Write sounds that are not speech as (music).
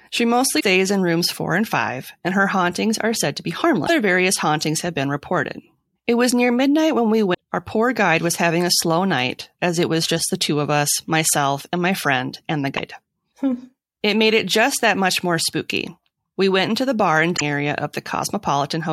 She mostly stays in rooms four and five, and her hauntings are said to be harmless. Other various hauntings have been reported. It was near midnight when we went Our poor guide was having a slow night, as it was just the two of us, myself and my friend, and the guide. (laughs) It made it just that much more spooky. We went into the bar and area of the Cosmopolitan